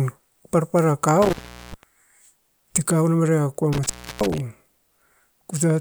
parpara kawu. ti ka gnomri iaku ku